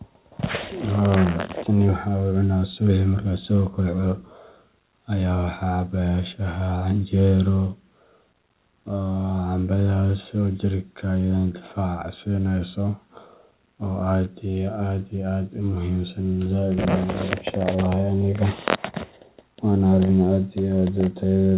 Haa tani waxaa subixi markan so kaco .Aya waxa cabaya shaxa, canjero iyo camboyinkan ,jirka ayey difac sinesa oo aad iyo aad, u muhimsan waa arin aad tayadedu